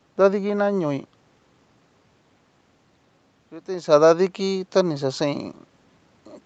dadikina ñói yu ta ni xadadiki ta ni xaxain